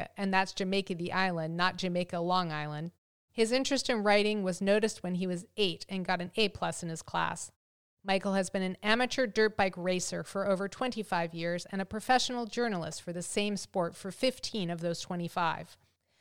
and that's Jamaica the island, not Jamaica Long Island. His interest in writing was noticed when he was eight and got an A plus in his class. Michael has been an amateur dirt bike racer for over 25 years and a professional journalist for the same sport for 15 of those 25.